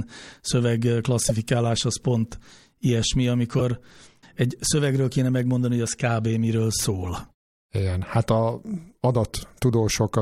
szöveg klasszifikálás az pont ilyesmi, amikor egy szövegről kéne megmondani, hogy az kb. miről szól. Igen, hát a adattudósok